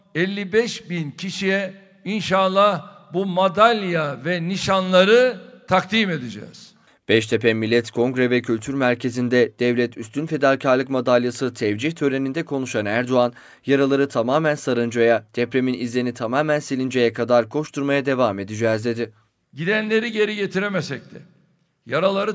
55 bin kişiye inşallah bu madalya ve nişanları takdim edeceğiz. Beştepe Millet Kongre ve Kültür Merkezi'nde Devlet Üstün Fedakarlık Madalyası tevcih töreninde konuşan Erdoğan, yaraları tamamen sarıncaya, depremin izlerini tamamen silinceye kadar koşturmaya devam edeceğiz dedi. Gidenleri geri getiremesek de, yaraları